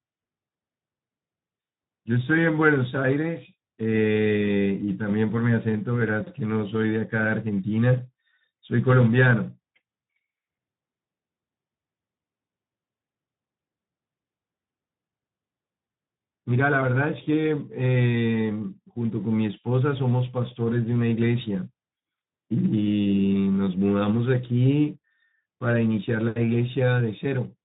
yo estoy en Buenos Aires eh, y también por mi acento verás que no soy de acá de Argentina, soy colombiano. Mira, la verdad es que eh, junto con mi esposa somos pastores de una iglesia y nos mudamos aquí para iniciar la iglesia de cero,